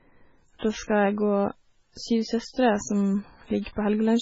Da skal jeg gå Syv søstre, som ligger på